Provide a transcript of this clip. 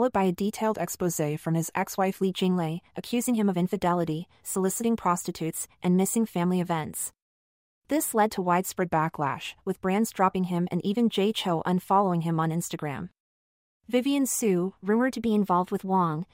by a detailed expose from his ex wife Li Jinglei, accusing him of infidelity, soliciting prostitutes, and missing family events. This led to widespread backlash, with brands dropping him and even Jay Chou unfollowing him on Instagram. Vivian Hsu, rumored to be involved with Wang,